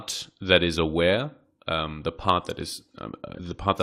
that is aware, um, the part that is um, uh, the part that